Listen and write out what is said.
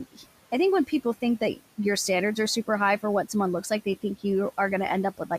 he, I think when people think that your standards are super high for what someone looks like, they think you are going to end up with like